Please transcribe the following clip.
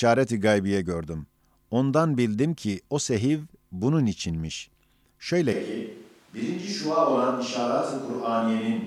işareti gaybiye gördüm. Ondan bildim ki o sehiv bunun içinmiş. Şöyle ki, birinci şua olan işarat-ı Kur'aniye'nin